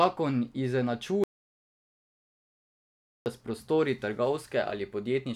Zakon izenačuje s prostori trgovske ali podjetniške